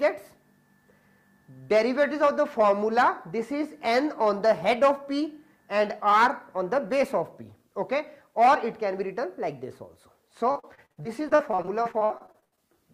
objects derivatives of the formula this is n on the head of p and r on the base of p okay or it can be written like this also so this is the formula for